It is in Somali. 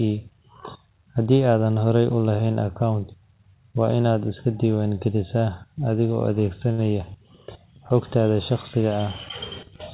Haddii aadan horey u lahayn account, waa inaad iska diiwaan gelisaa adigoo adeegsanaya xogtaada shakhsiyeed